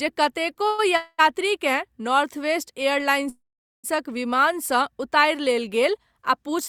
जे कतेको यात्रीकेँ नॉर्थवेस्ट एयरलाइंसक विमानसँ उतारि लेल गेल आ